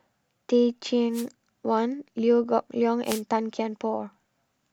Teh Cheang Wan Liew Geok Leong and Tan Kian Por